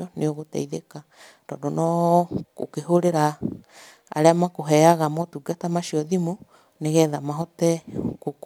nĩ ũgũteithĩka. Tondũ no gũkĩhũrĩra arĩa makũheaga motungata macio thimũ, nĩgetha mahote